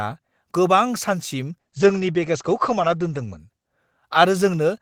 गोबां सानसिम जोंनि बेगेजखौ खोमाना दोन्दोंमोन आरो जोंनो